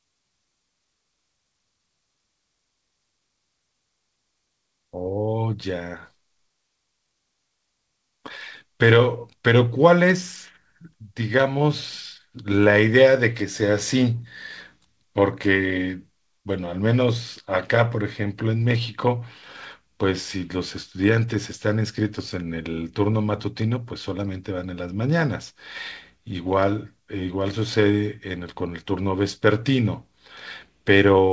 Oh, ya. Pero, pero ¿cuál es, digamos, la idea de que sea así? Porque, bueno, al menos acá, por ejemplo, en México, pues si los estudiantes están inscritos en el turno matutino, pues solamente van en las mañanas. Igual, eh, igual sucede en el- con el turno vespertino.